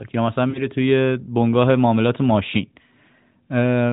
یا مثلا میره توی بنگاه معاملات ماشین